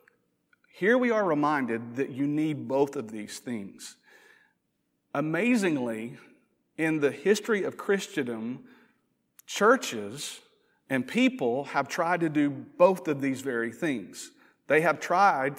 here we are reminded that you need both of these things. Amazingly, in the history of Christendom, churches and people have tried to do both of these very things. They have tried,